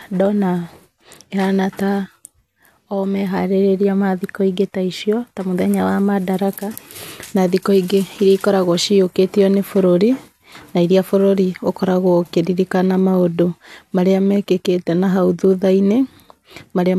ndona ĩhana o ta me harĩrĩria mathikũ ingĩ ta icio, ta mũthenya wa Madaraka, na thikũ ingĩ iria ikoragwo ciyũkĩtio nĩ bũrũri, na iria bũrũri ũkoragwo ũkĩririkana maũndũ marĩa mekĩkĩte na hau thutha-inĩ, marĩa